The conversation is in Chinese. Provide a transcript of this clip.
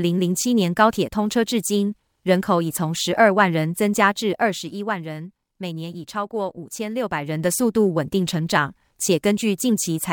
零零七年高铁通车至今，人口已从十二万人增加至二十一万人，每年以超过五千六百人的速度稳定成长。且根据近期财